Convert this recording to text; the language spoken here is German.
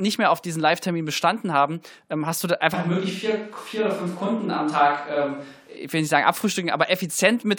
nicht mehr auf diesen Live-Termin bestanden haben, ähm, hast du einfach möglich vier, vier oder fünf Kunden am Tag, ähm, ich will nicht sagen abfrühstücken, aber effizient